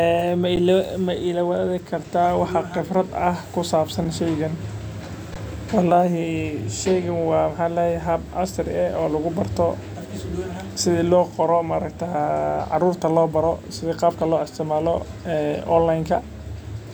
wadaagi kartaa waxa khibrad leh oo kusabsan halkan waxa halkan iiga muuqda sida caruurta ugesto ama aniga